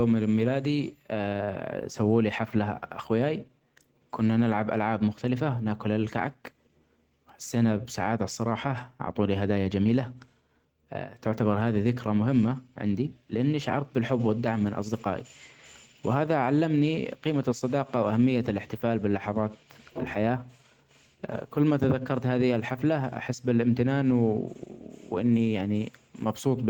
ميلادي سوولي حفلة اخواي كنا نلعب ألعاب مختلفة ناكل الكعك وحسينا بسعادة الصراحة عطولي هدايا جميلة تعتبر هذي ذكري مهمة عندي لإني شعرت بالحب والدعم من أصدقائي ، وهذا علمني قيمة الصداقة وأهمية الإحتفال باللحظات الحياة كل ما تذكرت هذه الحفلة أحس بالإمتنان وإني يعني مبسوط